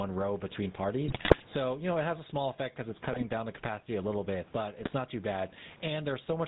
one row between parties. So, you know, it has a small effect because it's cutting down the capacity a little bit, but it's not too bad. And there's so much